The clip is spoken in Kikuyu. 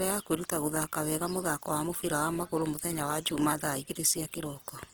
ya kwĩruta gũthaka wega mũthako wa mũbira wa magũrũ mũthenya wa njuma thaa igĩrĩ cia kĩroko